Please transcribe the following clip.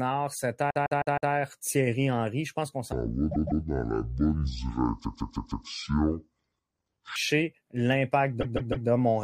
cette ère Thierry Henry. Je pense qu'on s'en va dans la bonne direction chez l'Impact de Montréal.